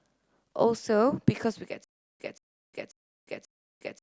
also because we get to